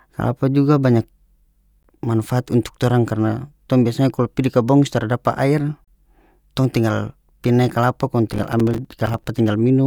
kalapa juga banyak manfaat untuk torang karna tong biasanya kalu pigi di kabong so tara dapa aer tong tinggal pi nae kalapa kong tinggal ambe kalapa tinggal minum